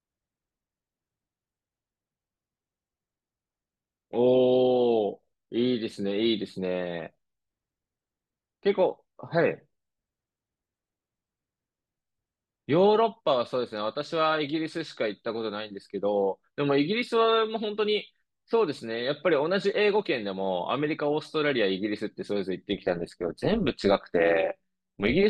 おー、いいですね、いいですね。結構、はい。ヨーロッパはそうですね。私はイギリスしか行ったことないんですけど、でもイギリスはもう本当に、そうですね。やっぱり同じ英語圏でも、アメリカ、オーストラリア、イギリスってそれぞれ行ってきたんですけど、全部違くて、もうイギリ